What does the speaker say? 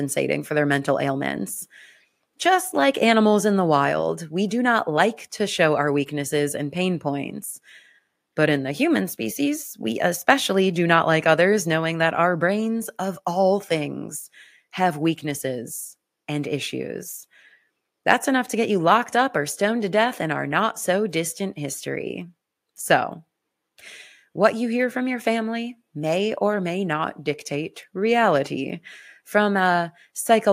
for their mental ailments. Just like animals in the wild, we do not like to show our weaknesses and pain points. But in the human species, we especially do not like others, knowing that our brains, of all things, have weaknesses and issues. That's enough to get you locked up or stoned to death in our not so distant history. So, what you hear from your family may or may not dictate reality from a